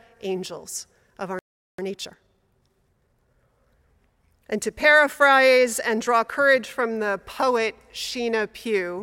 angels of our nature. And to paraphrase and draw courage from the poet Sheenagh Pugh,